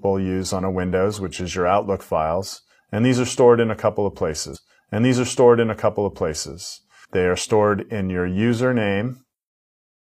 people use on a Windows, which is your Outlook files, and these are stored in a couple of places. They are stored in your username